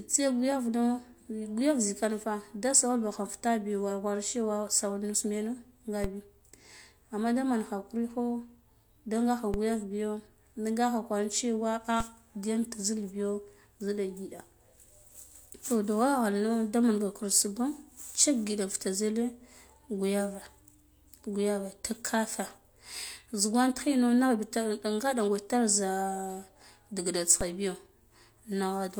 Tsitsa ya guyavno eh guyav ziken fa da sawal bakha in fita biya war bar shewa sawa nus yane ngabi amma daman khakuri ko da guyar nga kha guyar biyo da nga kha kwar cewa ah dayan tizil biyo ziɗa giɗa toh duwa ghenno da manga kur subho cib ngidda fita zile guyava guyive tik kafa zukan tikhino nagh batar nga ɗankwatar za digɗa tsikha biyo nnagha